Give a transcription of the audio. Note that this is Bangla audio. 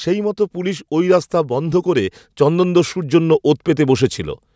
সেইমতো পুলিশ, ওই রাস্তা বন‌্ধ করে, চন্দনদস্যুর জন্য ওঁত পেতে বসেছিল